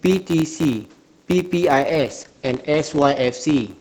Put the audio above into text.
P T C P P I S and S Y F C